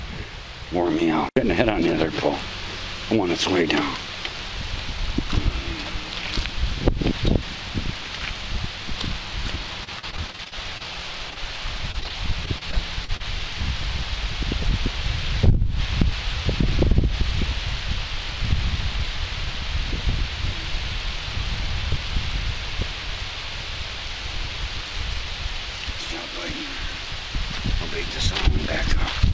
Wore me out. Getting ahead on the other pole. I'm on its way down. I'll this on back up.